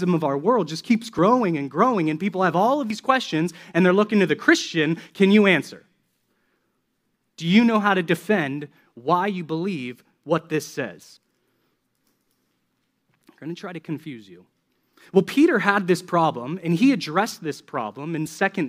of our world just keeps growing and growing, and people have all of these questions, and they're looking to the Christian can you answer? Do you know how to defend why you believe what this says? I'm going to try to confuse you. Well, Peter had this problem and he addressed this problem in 2